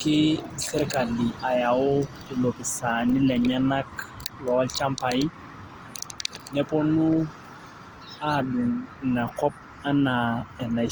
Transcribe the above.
serikali ayau ilopisaani lenyanak loo ilchambai aadung' inakop enaa